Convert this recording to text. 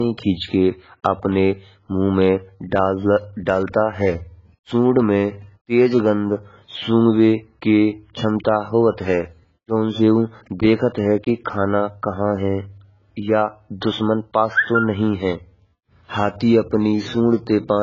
खींचकर अपने मुँह में डाल डालता है। सूँड में तेज गंध सूंघवे के क्षमता होवत है। तो उनसे देखत है कि खाना कहाँ है, या दुश्मन पास तो नहीं है। हाथी अपनी सूंड से